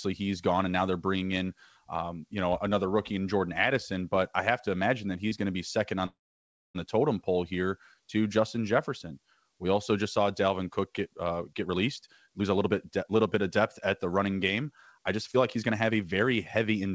he's gone, and now they're bringing in, um, you know, another rookie in Jordan Addison. But I have to imagine that he's going to be second on the totem pole here to Justin Jefferson. We also just saw Dalvin Cook get uh, get released, lose a little bit de- little bit of depth at the running game. I just feel like he's going to have a very heavy